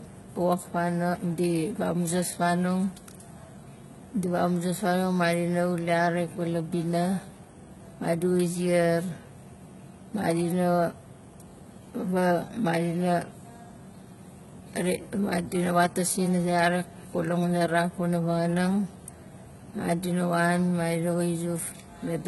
wok fan- di vamuzas fanong di vamuzas fanong madina ule xarik kula bina, madi wi ziar, madina wa madina ri- madina wat tasin a ze xarik kula nguzaraf kuna vanganang madina wan, madina wa izuf la